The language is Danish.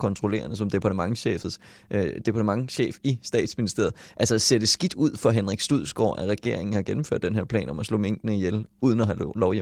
kontrollerende som departementchefets, øh, departementchef i statsministeriet? Altså ser det skidt ud for Henrik Studsgaard, at regeringen har gennemført den her plan om at slå minkene ihjel, uden at have lov, lovhjemmel?